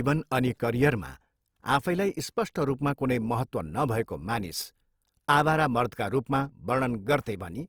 जीवन अनि करियरमा आफैलाई स्पष्ट रूपमा कुनै महत्त्व नभएको मानिस, आवारा मर्दका रूपमा वर्णन गर्थे भनी